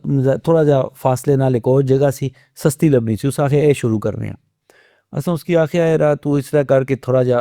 ،تھوڑے جے فاصلے نال اک ہور جگہ سی سستی لبنی سی اس آکھیا اے شروع کرنے آ ۔اسا اسی آکھیا کہ تو اسرہ کر کہ